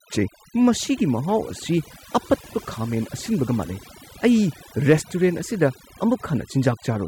ꯇꯨꯀꯠꯆꯩ! ꯃꯁꯤꯒꯤ ꯃꯍꯥꯎ ꯑꯁꯤ ꯑꯄꯠꯄ ꯈꯥꯃꯦꯟ ꯑꯁꯤꯟꯕꯒ ꯃꯥꯟꯅꯩ, ꯑꯩ ꯔꯦꯁꯇꯨꯔꯦꯟꯠ ꯑꯁꯤꯗ ꯑꯃꯨꯛ ꯍꯟꯅ ꯆꯤꯟꯖꯥꯛ ꯆꯥꯔꯣꯏ꯫